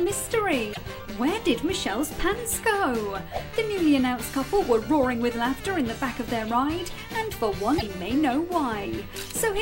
mystery. Where did Michelle's pants go? The newly announced couple were roaring with laughter in the back of their ride, and for once we may know why. So